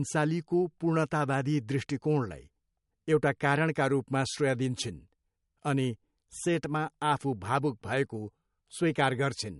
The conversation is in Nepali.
भन्सालीको पूर्णतावादी दृष्टिकोणलाई एउटा कारणका रूपमा श्रेय दिन्छिन् अनि सेटमा आफू भावुक भएको स्वीकार गर्छिन्।